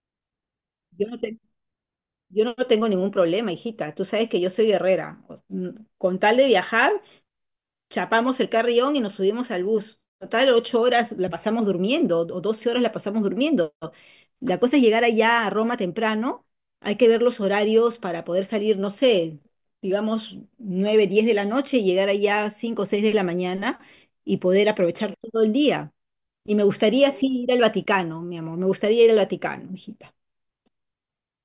Yo no, te- yo no tengo ningún problema, hijita. Tú sabes que yo soy guerrera. O s- mm, Con tal de viajar, chapamos el carrión y nos subimos al bus. Total, ocho horas la pasamos durmiendo o doce horas la pasamos durmiendo. La cosa es llegar allá a Roma temprano. Hay que ver los horarios para poder salir, no sé, digamos nueve, diez de la noche y llegar allá cinco o seis de la mañana y poder aprovechar todo el día. Y me gustaría sí ir al Vaticano, mi amor, me gustaría ir al Vaticano, hijita.